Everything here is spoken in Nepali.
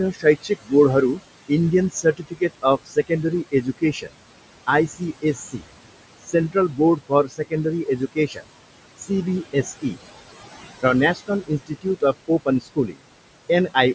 शैक्षिक बोर्डहरू Indian certificate of secondary education, ICSE, central board for secondary education, CBSE, र national institute of open schooling,